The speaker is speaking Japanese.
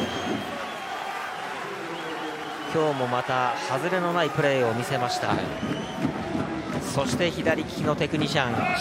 今日もまた外れのないプレーを見せました、はい、そして左利きのテクニシャン